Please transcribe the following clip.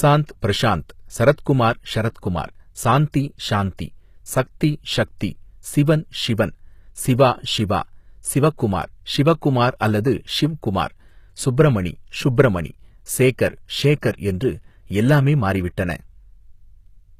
ப்ரசாந்த் ப்ரஷாந்த் சரத்குமார் ஷரத்குமார் சாந்தி ஷாந்தி சக்தி ஷக்தி சிவன் ஷிவன் சிவா ஷிவா சிவகுமார் ஷிவகுமார் அல்லது ஷிவ்குமார் சுப்ரமணி ஷுப்ரமணி சேகர் ஷேகர் என்று எல்லாமே மாறிவிட்டன.